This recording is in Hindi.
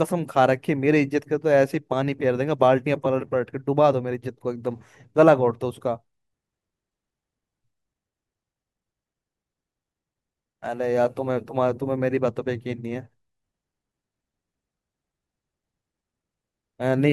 कसम खा रखी है, मेरी इज्जत के तो ऐसे ही पानी फेर देंगे बाल्टियां पलट पलट के डुबा दो मेरी इज्जत को एकदम गला घोट दो उसका अरे यार तुम्हें तुम्हारा तुम्हें मेरी बातों पे यकीन नहीं है अ, नहीं